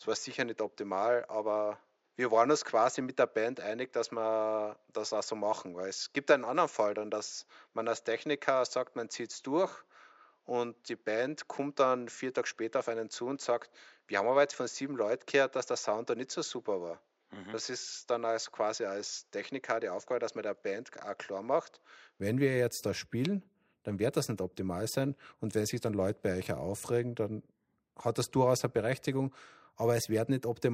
Es war sicher nicht optimal, aber wir waren uns quasi mit der Band einig, dass wir das auch so machen. Weil es gibt einen anderen Fall, dann, dass man als Techniker sagt, man zieht es durch und die Band kommt dann vier Tage später auf einen zu und sagt, wir haben aber jetzt von sieben Leuten gehört, dass der Sound da nicht so super war. Mhm. Das ist dann als quasi als Techniker die Aufgabe, dass man der Band auch klar macht, wenn wir jetzt da spielen, dann wird das nicht optimal sein. Und wenn sich dann Leute bei euch aufregen, dann hat das durchaus eine Berechtigung, aber es wird nicht optimal